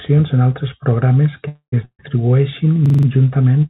en altres programes que es distribueixin juntament